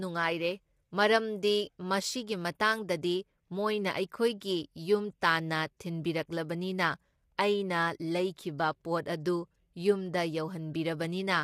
ꯅꯨꯉꯥꯏꯔꯦ, ꯃꯔꯝꯗꯤ ꯃꯁꯤꯒꯤ ꯃꯇꯥꯡꯗꯗꯤ ꯃꯣꯏꯅ ꯑꯩꯈꯣꯏꯒꯤ ꯌꯨꯝ ꯇꯥꯟꯅ ꯊꯤꯟꯕꯤꯔꯛꯂꯕꯅꯤꯅ ꯑꯩꯅ ꯂꯩꯈꯤꯕ ꯄꯣꯠ ꯑꯗꯨ ꯌꯨꯝꯗ ꯌꯧꯍꯟꯕꯤꯔꯕꯅꯤꯅ